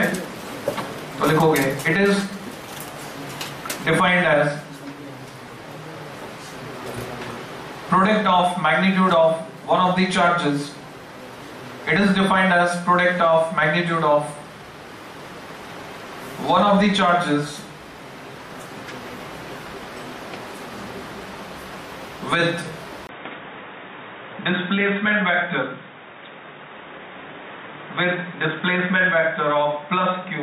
में तो लिखोगे it is defined as product of magnitude of one of the charges it is defined as product of magnitude of one of the charges with displacement vector with displacement vector of plus q